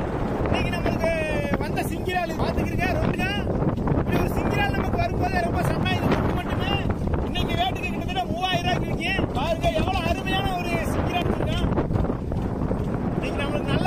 இன்னைக்கு நம்மளுக்கு வந்த சிங்கிரால் பாத்துக்கிறீங்க ரொம்ப பாத்துருக்கேன் இப்படி ஒரு சிங்கிரால் நமக்கு வரும்போதே ரொம்ப சந்தோஷமா ஏன்னா இது மட்டும் மட்டுமே இன்னைக்கு ரேட்டுக்கு கிட்டத்தட்ட மூவாயிரம் ரூபாய்க்கு இருக்கு பாருங்க எவ்வளவு அருமையான ஒரு சிங்கிரால் நம்ம கொடுத்துருக்கோம் இன்னைக்கு நம்மளுக்கு நல்ல